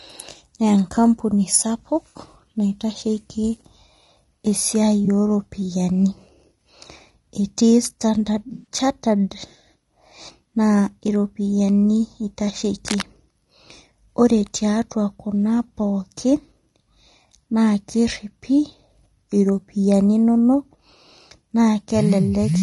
naa enkampuni sapuk, naitasheiki esiai o ropiani. Etii Standerd Chattered, naa iropiani eitasheiki. Ore tiatua kuna pookin, naa keripi iropiani inono naa elelek